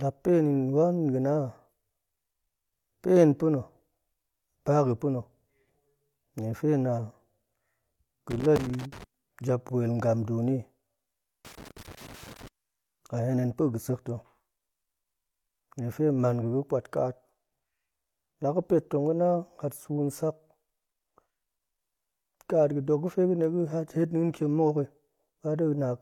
Lap pen yin wani ga̱na, pen pa̱na̱, ba ga̱ pa̱na̱ niefe hen na ga̱ jap wel ngam nduni, a hen, hen pa̱ ga̱sek ta̱, nie fe hen man ga̱ ga̱ kwat ƙaat, la ga̱ pet tong ga̱na hat su nsak, ƙaat ga̱dok ga̱ ga̱fe ga̱nɗe ga̱ hat-het niin kiem muk hok i ba da̱ ga̱na